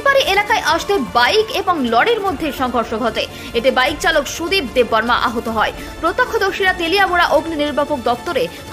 শিববাড়ি এলাকায় আসতে বাইক এবং লরির মধ্যে সংঘর্ষ ঘটে এতে বাইক চালক সুদীপ দেববর্মা আহত হয় প্রত্যক্ষদর্শীরা তেলিয়ামোড়া অগ্নি নির্বাপক দপ্তরে